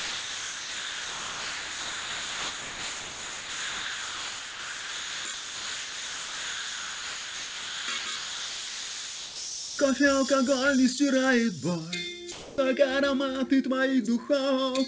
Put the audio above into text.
Кофе, алкоголь не стирает боль, только ароматы твоих духов.